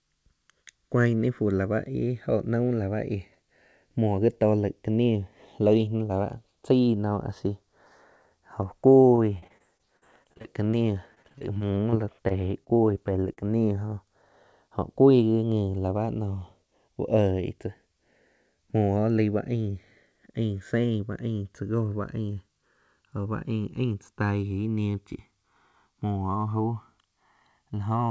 Cuain ni fu la bá ih jó naum la bá íh muoh gi to la ba ca ni loig na la ba chaí no a si jó cuig leh la ca ni lai mju tei cuih péh la ca ni, jó oh cuig gih ngi la bá noh uh oig tzá muo laig la ba aing, aing seih la bá tza gó ba aing au ba ain aing tza taig ih ni chih muoh oh jau la jo